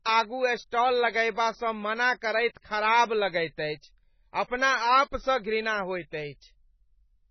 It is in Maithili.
आगू स्टाल लगयबासँ मना करैत खराब लगैत अछि, अपना आपसँ घृणा होयत अछि।